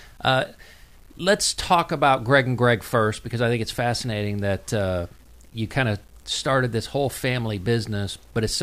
Uh, let's talk about Gregg and Gregg first, because I think it's fascinating that uh, you kind of started this whole family business, but it's so